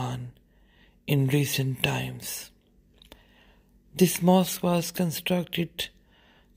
Oman in recent times. This mosque was constructed